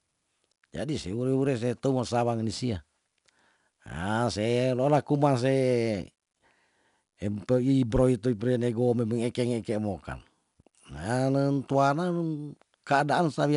jadi sewure wure se tou weng sawange nesia yah se lolak kumanse mpeyibroiteprenego memeng ekeng eke mokang nanen tuana kaadaan sawian